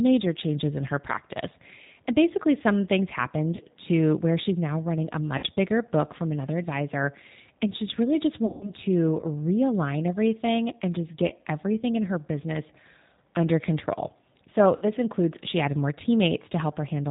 major changes in her practice. And basically, some things happened to where she's now running a much bigger book from another advisor. And she's really just to realign everything and just get everything in her business under control. So, this includes she added more teammates to help her handle